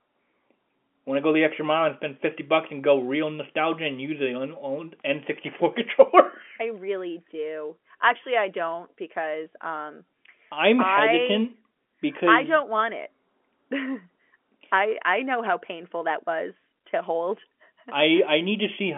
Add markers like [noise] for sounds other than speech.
Want to go the extra mile and spend 50 bucks and go real nostalgia and use the unowned N64 [laughs] controller? I really do. Actually, I don't because um I'm I, hesitant because I don't want it. [laughs] I I know how painful that was to hold. I I need to see